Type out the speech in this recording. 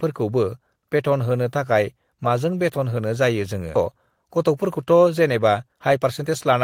फेकाल्टिफोरखौबो बेथन होनो थाखाय माजों बेथन होनो जायो जोङो। गथ'फोरखौथ' जेनेबा हाय पार्सेन्टेज